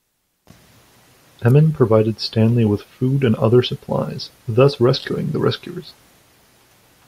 Emin provided Stanley with food and other supplies, thus rescuing the rescuers.